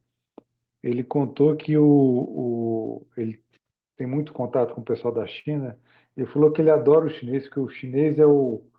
ele contou que o, o- ele tem muito contato com o pessoal da China, ele falou que ele adora o chinês, que o chinês é o,